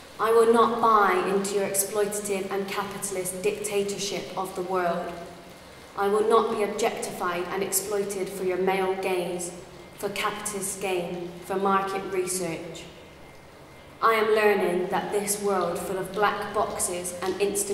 I will not buy into your exploitative and capitalist dictatorship of the world. I will not be objectified and exploited for your male gaze for capitalist gain, for market research. I am learning that this world full of black boxes and instant